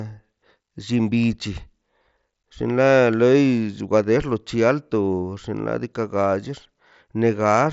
llin bic̱hi xinla loi wa der lochialto xinladika gach ne gaxts